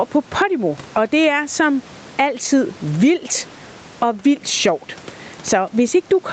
på Podimo, og det er som altid vildt og vildt sjovt. Så hvis ikke du er